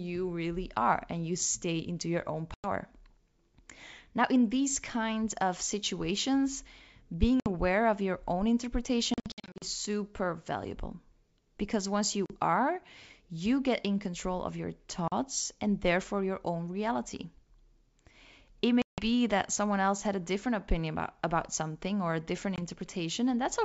you really are and you stay into your own power. Now, in these kinds of situations, being aware of your own interpretation can be super valuable because once you are, you get in control of your thoughts and therefore your own reality it may be that someone else had a different opinion about, about something or a different interpretation, and that's